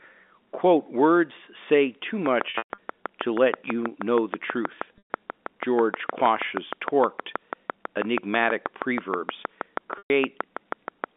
Quote, words say too much to let you know the truth. George Quasha's torqued, enigmatic preverbs create